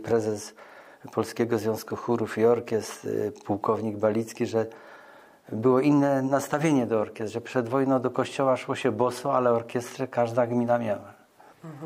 prezes Polskiego Związku Chórów i Orkiestr, e, pułkownik Balicki, że było inne nastawienie do orkiestr, że przed wojną do kościoła szło się boso, ale orkiestrę każda gmina miała. Mhm.